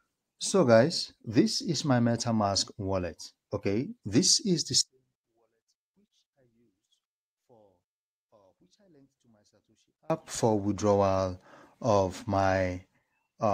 so guys this is my metamask wallet okay this is the app for withdrawal of my